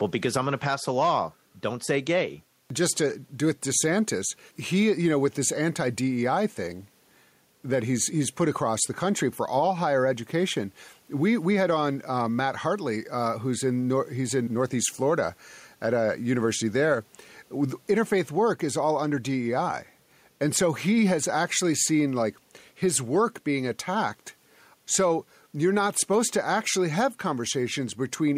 because I'm going to pass a law don't say gay. Just to do with DeSantis, he you know with this anti DEI thing, that he's he's put across the country for all higher education. We we had on uh, Matt Hartley, uh, who's in nor- he's in Northeast Florida, at a university there. Interfaith work is all under DEI, and so he has actually seen like his work being attacked. So you're not supposed to actually have conversations between